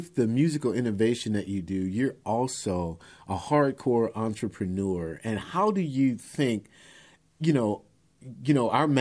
the musical innovation that you do, you're also a hardcore entrepreneur. And how do you think, you know, you know, our